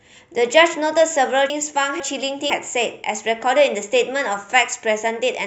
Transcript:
the judge noted several chilling things Fang had said as recorded in the statement of facts presented in